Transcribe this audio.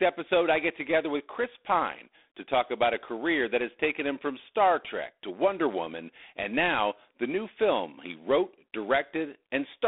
episode, I get together with Chris Pine to talk about a career that has taken him from Star Trek to Wonder Woman and now the new film he wrote, directed, and